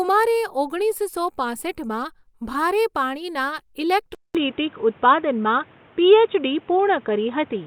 કુમારે ઓગણીસસો પાંસઠમાં ભારે પાણીના ઇલેક્ટ્રૉલીટીક ઉત્પાદનમાં પીએચડી પૂર્ણ કરી હતી.